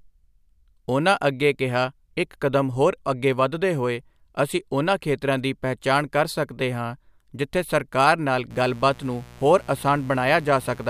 ਉਨ੍ਹਾਂ ਅੱਗੇ ਕਿਹਾ ਇੱਕ ਕਦਮ ਹੋਰ ਅੱਗੇ ਵਧਦੇ ਹੋਏ, ਅਸੀਂ ਉਨ੍ਹਾਂ ਖੇਤਰਾਂ ਦੀ ਪਹਿਚਾਣ ਕਰ ਸਕਦੇ ਹਾਂ ਜਿੱਥੇ ਸਰਕਾਰ ਨਾਲ ਗੱਲਬਾਤ ਨੂੰ ਹੋਰ ਅਸਾਨ ਬਣਾਇਆ ਜਾ ਸਕਦਾ